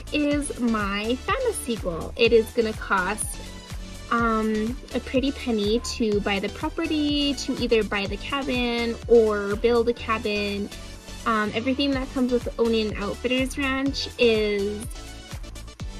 is my fantasy goal. It is gonna cost um, a pretty penny to buy the property, to either buy the cabin or build a cabin um, everything that comes with owning Outfitters Ranch is,